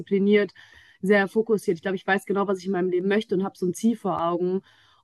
diszipliniert, sehr fokussiert. Ich glaube, ich weiß genau, was ich in meinem Leben möchte und habe so ein Ziel vor Augen.